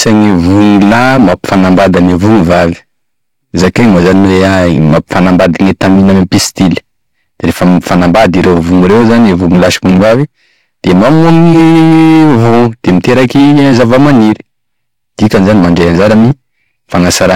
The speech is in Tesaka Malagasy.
agne vogno lahy mampifanambady agne vogno vavy, zakay moa zany hoe mampifanambady gn'etamine ame pistile, rehefa mifanambady ireo vogno reo zany, vogno lahy sy vogno vavy, da magnome vogno da miteraky zavamaniry, dikan'izany mandray anjara ame fagnasara